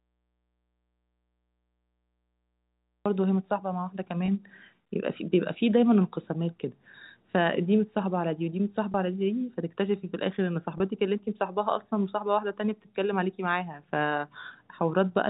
برضو هي متصاحبه مع واحده كمان يبقى في بيبقى في دايما انقسامات كده فدي متصاحبه على دي ودي متصاحبه على دي فتكتشفي في الاخر ان صاحبتك اللي انت مصاحباها اصلا مصاحبه واحده تانية بتتكلم عليكي معاها فحوارات بقى